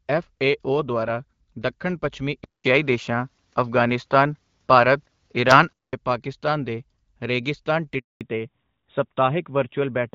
F A O ਦੁਆਰਾ ਦੱਖਣ ਪੱਛਮੀ ਏਸ਼ਿਆਈ ਦੇਸ਼ਾਂ ਅਫ਼ਗ਼ਾਨਿਸਤਾਨ, ਭਾਰਤ, ਇਰਾਨ ਅਤੇ ਪਾਕਿਸਤਾਨ ਦੇ ਰੇਗਿਸਤਾਨ ਟਿੱਡੀ ਤੇ ਸਪਤਾਹਿਕ ਵਰਚੁਅਲ ਬੈਠਕ